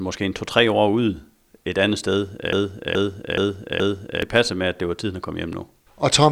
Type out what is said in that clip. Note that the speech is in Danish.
måske en to-tre år ude et andet sted, det passede med, at det var tiden at komme hjem nu. Og